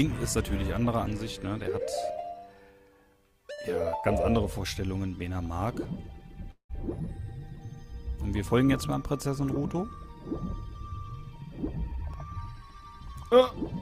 Link ist natürlich anderer Ansicht, ne? Der hat ja ganz andere Vorstellungen, wen er mag. Und wir folgen jetzt mal Prinzessin Ruto. Oh,